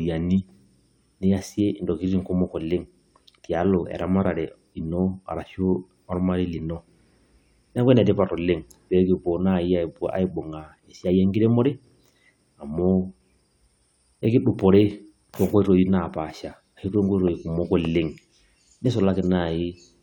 ropiyaiani niasie intokiting kumok oleng tialo eramatare ino arashu ormarei lino. Neeku enetipat oleng pekipuo nai aibung'aa esiai enkiremore, amu ekidupore tonkoitoii napaasha ashu tonkoitoii kumok oleng, nisulaki nai